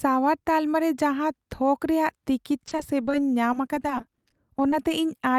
ᱥᱟᱣᱟᱨ ᱛᱟᱞᱢᱟ ᱨᱮ ᱡᱟᱦᱟᱸ ᱛᱷᱚᱠ ᱨᱮᱭᱟᱜ ᱛᱤᱠᱤᱪᱪᱷᱟ ᱥᱮᱵᱟᱧ ᱧᱟᱢ ᱟᱠᱟᱫᱟ, ᱚᱱᱟᱛᱮ ᱤᱧ